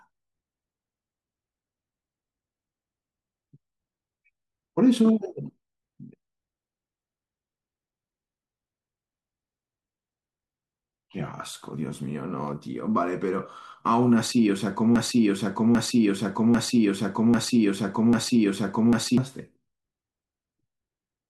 Por eso... Qué asco, Dios mío, no, tío. Vale, pero aún así, o sea, ¿cómo empezaste?